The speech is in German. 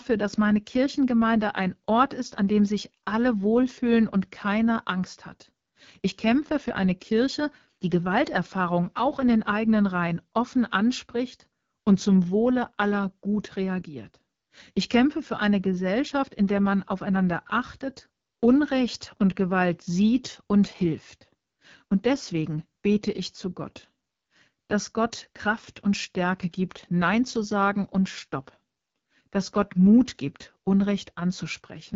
dass meine Kirchengemeinde ein Ort ist, an dem sich alle wohlfühlen und keiner Angst hat. Ich kämpfe für eine Kirche, die Gewalterfahrung auch in den eigenen Reihen offen anspricht und zum Wohle aller gut reagiert. Ich kämpfe für eine Gesellschaft, in der man aufeinander achtet Unrecht und Gewalt sieht und hilft. Und deswegen bete ich zu Gott, dass Gott Kraft und Stärke gibt, Nein zu sagen und Stopp, dass Gott Mut gibt, Unrecht anzusprechen,